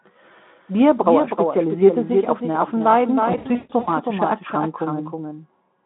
Bierbrauer spezialisierte sich auf Nervenleiden und psychosomatische Erkrankungen.